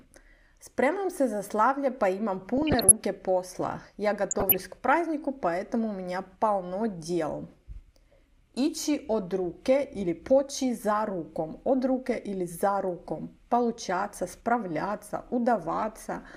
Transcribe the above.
Спремом се за славле, па имам пуны руки посла. Я готовлюсь к празднику, поэтому у меня полно дел. Ичи от руки или почи за руком. От руки или за руком. Получаться, справляться, удаваться.